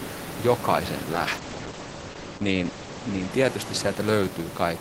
jokaiseen lähtöön, niin – niin tietysti sieltä löytyy kaiken